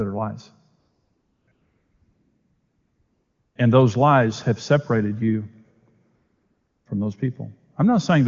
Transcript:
that are lies. And those lies have separated you from those people. I'm not saying